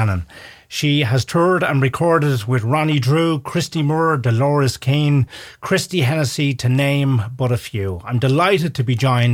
She has toured and recorded with Ronnie Drew, Christy Moore, Dolores Keane, Christie Hennessy, to name but a few. I'm delighted to be joined